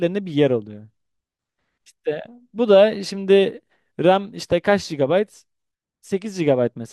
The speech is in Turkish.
bir yer alıyor. İşte bu da şimdi RAM işte kaç GB? 8 GB